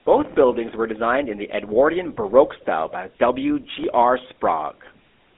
Both buildings were designed in the Edwardian Baroque style by W. G. R. Sprague.